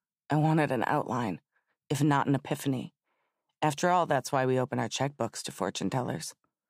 I wanted an outline, if not an epiphany, after all, that's why we open our checkbooks to fortune tellers.